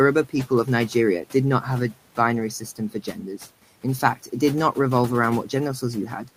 Yoruba people of Nigeria did not have a binary system for genders. In fact, it did not revolve around what genitals you had,